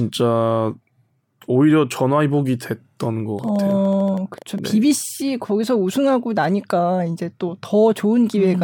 진짜 오히려 전화위복이 됐던 것 어, 같아요. 어, 그렇죠. 네. BBC 거기서 우승하고 나니까 이제 또 더 좋은 기회가